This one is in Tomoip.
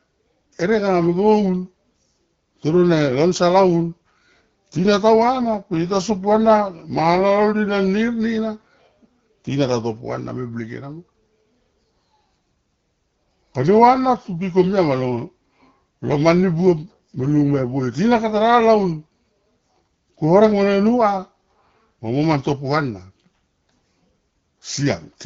herek anga mo go un toro ne lonsal aun tina ta va na ku yo ta so puana mana lol di nen nir ni na tina ta to puana me blik ena ma kone va na ti pi komia ma lo, lo mani buop me lung me bo ye tina kata radel aun ku horek mo nen nu va mo moman to puana siam